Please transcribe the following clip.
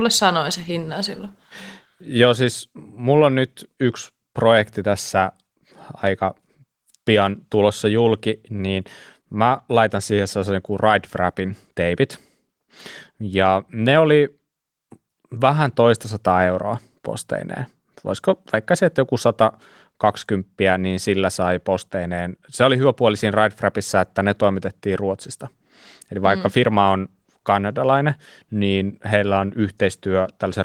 sanoin se hinnan silloin. Joo, siis mulla on nyt yksi projekti tässä aika pian tulossa julki, niin mä laitan siihen sellaisen kuin Ride Wrapin teipit. Ja ne oli vähän toista sataa euroa posteineen. Voisiko vaikka se, että joku 120, niin sillä sai posteineen. Se oli hyvä puoli siinä Ride Wrapissa, että ne toimitettiin Ruotsista. Eli vaikka mm. firma on kanadalainen, niin heillä on yhteistyö tällaisen